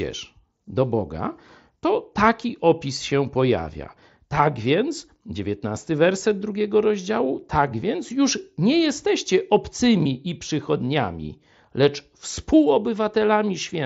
do Boga, to taki opis się pojawia. Tak więc, 19 werset drugiego rozdziału, tak więc już nie jesteście obcymi i przychodniami, lecz współobywatelami